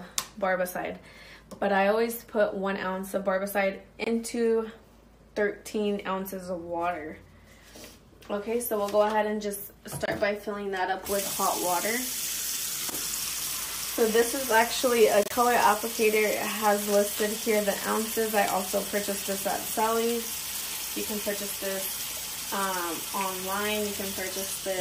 barbicide. But I always put one ounce of barbicide into 13 ounces of water. Okay, so we'll go ahead and just start by filling that up with hot water. So this is actually a color applicator. It has listed here the ounces. I also purchased this at Sally's. You can purchase this um, online. You can purchase